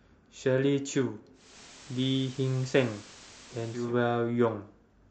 Shirley Chew Lee Hee Seng and Silvia Yong